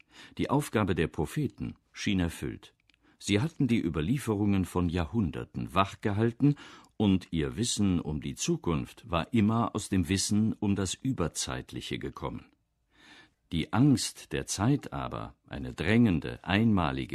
Die Aufgabe der Propheten schien erfüllt. Sie hatten die Überlieferungen von Jahrhunderten wachgehalten und ihr Wissen um die Zukunft war immer aus dem Wissen um das Überzeitliche gekommen. Die Angst der Zeit aber, eine drängende, einmalige,